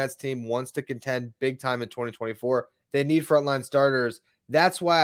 Mets team wants to contend big time in 2024. They need frontline starters. That's why I